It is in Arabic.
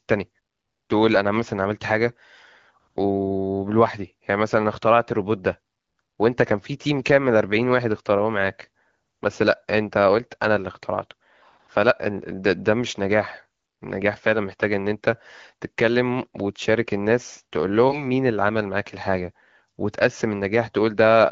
التانية تقول انا مثلا عملت حاجة وبلوحدي يعني مثلا اخترعت الروبوت ده وانت كان في تيم كامل 40 واحد اختاروه معاك بس لا انت قلت انا اللي اخترعته فلا ال- ده, ده مش نجاح النجاح فعلا محتاج ان انت تتكلم وتشارك الناس تقول لهم مين اللي عمل معاك الحاجة وتقسم النجاح تقول ده